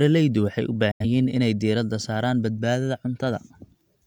Beeraleydu waxay u baahan yihiin inay diiradda saaraan badbaadada cuntada.